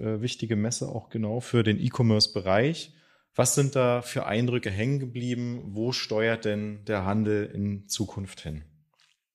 äh, wichtige Messe auch genau für den E-Commerce-Bereich. Was sind da für Eindrücke hängen geblieben? Wo steuert denn der Handel in Zukunft hin?